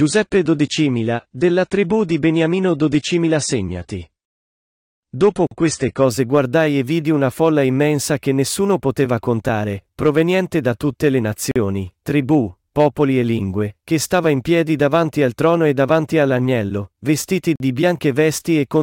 Giuseppe dodicimila, della tribù di Beniamino dodicimila segnati. Dopo queste cose guardai e vidi una folla immensa che nessuno poteva contare, proveniente da tutte le nazioni, tribù, popoli e lingue, che stava in piedi davanti al trono e davanti all'agnello, vestiti di bianche vesti e con